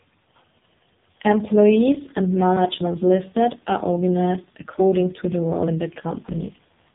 Employees and management listed are organized according to their role in the company.